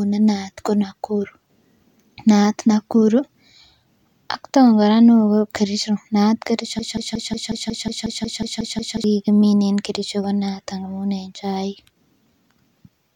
nenaat ko Nakuru, naat Nakuru ak taon age neoo ko Kericho naat Kericho chekikimin en Kericho ko naat amun en chaik.